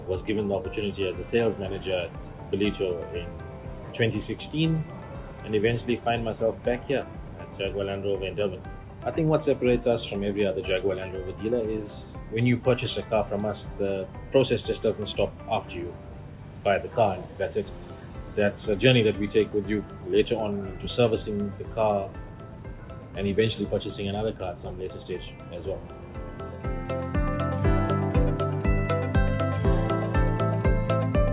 Was given the opportunity as a sales manager at Ballito in 2016, and eventually find myself back here at Jaguar Land Rover in Durban. I think what separates us from every other Jaguar Land Rover dealer is when you purchase a car from us, the process just doesn't stop after you buy the car and that's it. That's a journey that we take with you later on to servicing the car and eventually purchasing another car at some later stage as well.